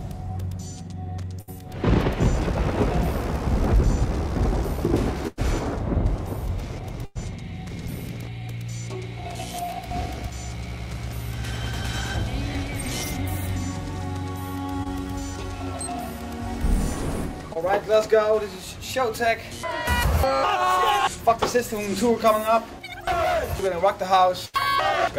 Alright, let's go. This is Showtek. Oh, Fuck the System tour coming up. We're gonna rock the house. It's